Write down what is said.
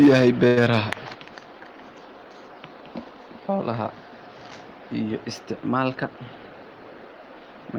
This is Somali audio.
yahay beeraha, xoolaha, iyo isticmaalka